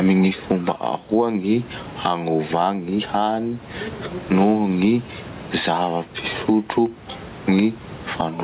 Amin'ny fomba ahoa gny hanova gny hany noho ny zava-pisotro ny